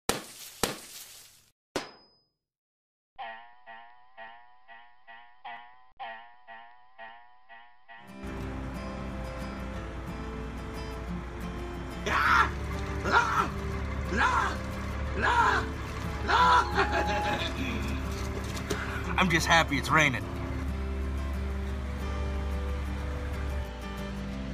I'm just happy it's raining.